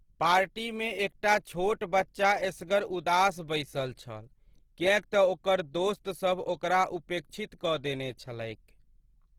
पार्टीमे एकटा छोट बच्चा एसगर उदास बैसल छल, कियैक तँ ओकर दोस्तसभ ओकरा उपेक्षित कऽ देने छलैक।